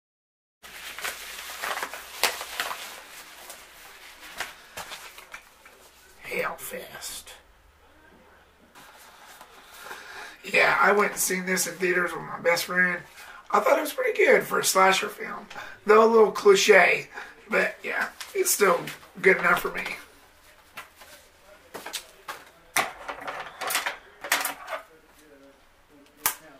fast. Yeah, I went and seen this in theaters with my best friend. I thought it was pretty good for a slasher film, though a little cliche. But yeah, it's still good enough for me.